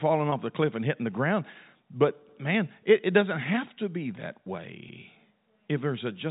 falling off the cliff and hitting the ground, but man, it, it doesn't have to be that way if there's a just